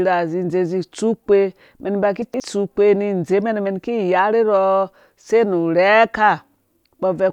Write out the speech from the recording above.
irha izi idzi izi itsu ukpe umɛn iba ki itsu kpe ni indzemɛn umɛn ki yare rɔ sai nu urɛɛka umbo abvui